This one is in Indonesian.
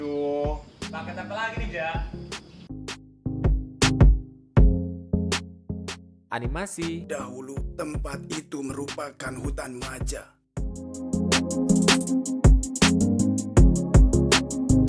Waduh, paket apa lagi nih, ya, Animasi. Dahulu tempat itu merupakan hutan maja.